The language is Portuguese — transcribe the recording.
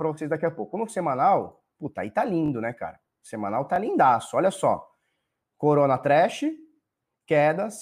para vocês daqui a pouco. No semanal, puta, aí tá lindo, né, cara? O semanal tá lindaço, olha só. Corona Trash, queda,